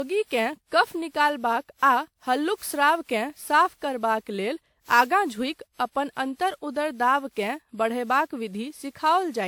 रोगीकेँ कफ निकालबाक आ हल्लुक स्रावकेँ साफ करबाक लेल आगाँ झुकि अपन अन्तर उदर दाबकेँ बढ़यबाक विधि सिखाओल